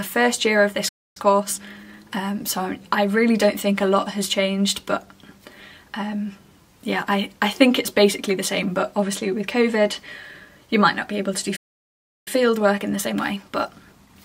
first year of this course um, so I really don't think a lot has changed but um, yeah I, I think it's basically the same but obviously with COVID you might not be able to do field work in the same way but